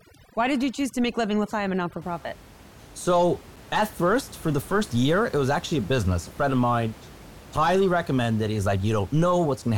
Why did you choose to make Living L'Chaim a non for profit? So at first, for the first year, it was actually a business. A friend of mine highly recommended. He's like, you don't know what's going to